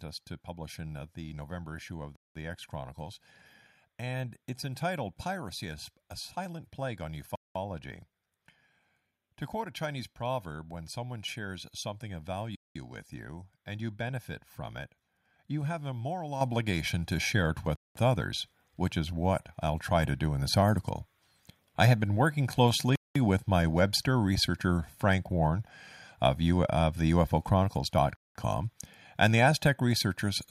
us to publish in uh, the November issue of the X Chronicles, and it's entitled "Piracy: a, a Silent Plague on Ufology." To quote a Chinese proverb, when someone shares something of value with you and you benefit from it, you have a moral obligation to share it with others which is what I'll try to do in this article. I have been working closely with my Webster researcher Frank Warren of, U- of the UFOchronicles.com and the Aztec researchers